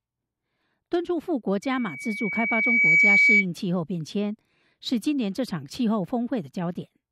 敦促富国加码资助开发中国家适应气候变迁，是今年这场气候峰会的焦点。